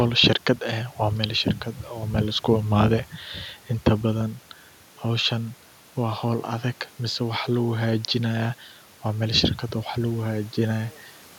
meel shirkad ah, waa howl adag, waxa fudud